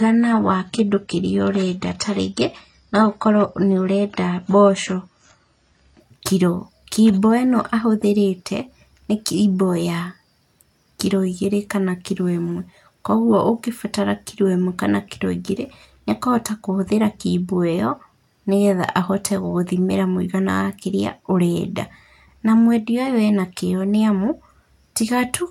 mũigana wa kĩndũ kĩrĩa ũrenda, ta rĩngĩ no okorwo nĩ ũrenda mboco kiro, kimbo ĩno ahũthĩrĩte nĩ kimbo ya kiro igĩrĩ, kana kiro ĩmwe, koguo ũngĩbatara kiro ĩmwe kana kiro igĩrĩ nĩ akũhota kũhũthĩra kimbo ĩyo, nĩgetha ahote gũgũthimĩra mũigana wa kĩrĩa ũrenda. Na mwendia ũyũ ena kĩo, nĩ amu tiga tu